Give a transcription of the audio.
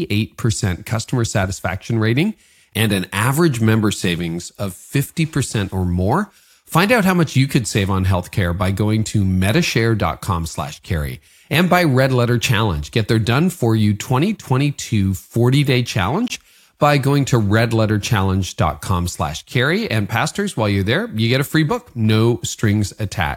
98% customer satisfaction rating and an average member savings of 50% or more. Find out how much you could save on healthcare by going to medishare.com slash carey and by Red Letter Challenge. Get their done for you 2022 40 day challenge by going to redletterchallenge.com slash carey. And pastors, while you're there, you get a free book, No Strings Attached.